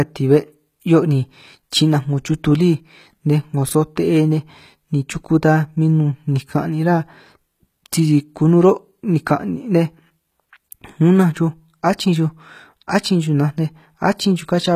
katin be' 'hio' ni chi'nanj 'ngo chutu lí nej 'ngo sote'e nej, ni chuku ta min nun nikan' ruhua sisi kunun ruhuo nikan' nej unanj xuj achinj xuj achinj xuj nnanj nej achin xuj kán chihia